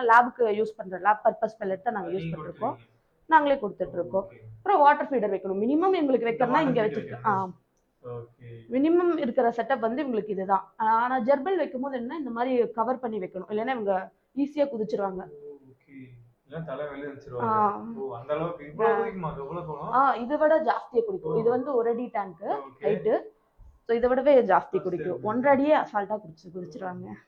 லேபுக்கு யூஸ் பண்ற lab purpose pellet தான் நாங்கள் யூஸ் பண்ணிருக்கோம் நாங்களே கொடுத்துட்டு இருக்கோம் அப்புறம் வாட்டர் ஃபீடர் வைக்கணும் மினிமம் எங்களுக்கு வைக்கணும்னா இங்க வச்சிருக்கோம் ஆ மினிமம் இருக்கிற செட்டப் வந்து உங்களுக்கு இதுதான் ஆனா ஜெர்பல் வைக்கும் போது என்ன இந்த மாதிரி கவர் பண்ணி வைக்கணும் இல்லைன்னா இவங்க ஈஸியா குதிச்சிருவாங்க இதை விட ஜாஸ்தியா குடிக்கும் இது வந்து ஒரு அடி டேங்க் ஹைட்டு ஸோ இதை விடவே ஜாஸ்தி குடிக்கும் ஒன்றரை அடியே அசால்ட்டா குடிச்சு குதிச்சிருவாங்க